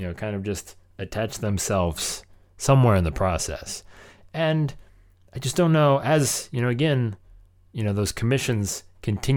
know, kind of just attach themselves somewhere in the process. And I just don't know, as, you know, again, you know, those commissions continue